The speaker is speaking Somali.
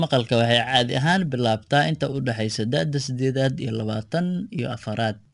maqalka waxay caadi ahaan bilaabataa inta u dhaxaysa da'da sidedad iyo labatan iyo afraad.